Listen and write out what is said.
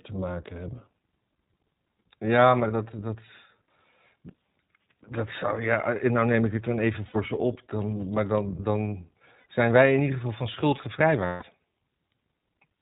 te maken hebben. Ja, maar dat, dat, dat zou, ja, eh, nou neem ik het dan even voor ze op, dan, maar dan, dan zijn wij in ieder geval van schuld gevrijwaard.